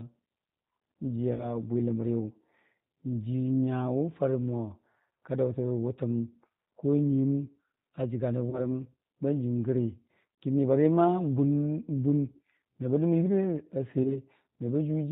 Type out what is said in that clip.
jiiya bwiləm riyʊ jii nya wʊni'farə mo wʊtəm nyuii a jəga nəbbə barəm ban jiim gəri kinibari n'bun bun mebə dəmə yəgiirasei mebə juu